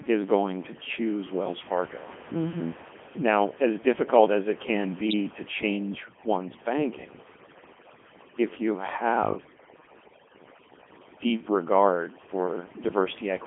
is going to choose Wells Fargo. Mm-hmm. Now, as difficult as it can be to change one's banking, if you have deep regard for diversity, equity,